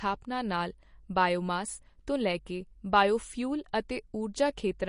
ਸਥਾਪਨਾ ਨਾਲ ਬਾਇਓਮਾਸ ਤੋਂ ਲੈ ਕੇ ਬਾਇਓਫਿਊਲ ਅਤੇ ਊਰਜਾ ਖੇਤਰਾਂ